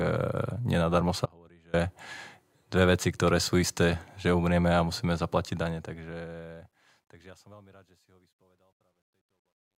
nenadarmo sa že dve veci, ktoré sú isté, že umrieme a musíme zaplatiť dane. Takže, takže ja som veľmi rád, že si ho vyspovedal práve v tejto oblasti.